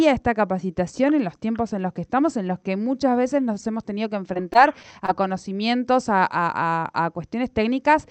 esta capacitación en los tiempos en los que estamos, en los que muchas veces nos hemos tenido que enfrentar a conocimientos, a, cuestiones técnicas